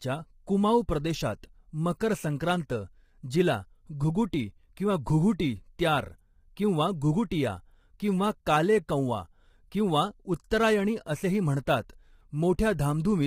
कुमाऊँ प्रदेशात मकर संक्रांत जिला घुगुटी किंवा घुघुटी त्यार किंवा घुघुटिया किंवा काले कौवा किंवा उत्तरायणी असेही म्हणतात मोठ्या धामधुमीत